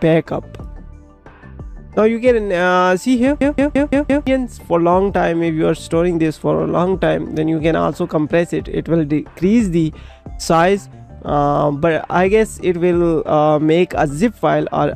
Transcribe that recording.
backup now you can uh, see here compressions for long time if you are storing this for a long time then you can also compress it it will decrease the size uh, but I guess it will uh, make a zip file or